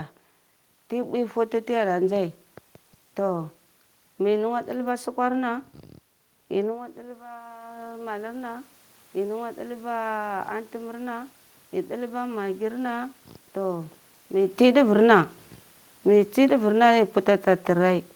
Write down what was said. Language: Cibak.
ti yi mbwi hutu ti yada nzai toh mai lungwa dulbwa sukwar na mai. luhwa dulbwa mai na yi lungwa dulbwa antumirna yi dulbwa maggi na toh mai ti duvir na mai ti duvir na yi buti ata terei